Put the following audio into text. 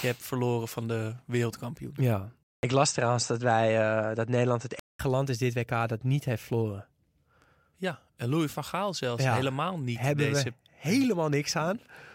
je hebt verloren van de wereldkampioen. Ja, ik las trouwens dat, wij, eh, dat Nederland het enige land is dit WK dat niet heeft verloren. Ja, en Louis van Gaal zelfs helemaal niet. Hebben deze... we helemaal niks aan,